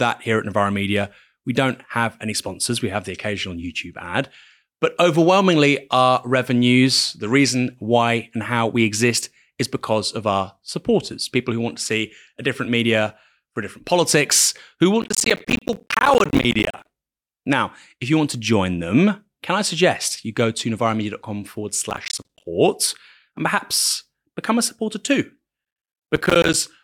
that here at Novara Media. We don't have any sponsors. We have the occasional YouTube ad. But overwhelmingly, our revenues, the reason why and how we exist is because of our supporters, people who want to see a different media for a different politics, who want to see a people powered media. Now, if you want to join them, can I suggest you go to novaramedia.com forward slash support and perhaps become a supporter too? Because